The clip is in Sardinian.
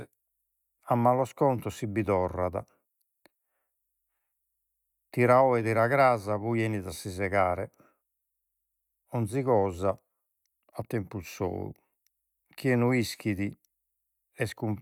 A malos contos si bi torrat, tira oe, tira cras, poi 'enit a si segare, 'onzi cosa a tempus sou. Chie no ischit est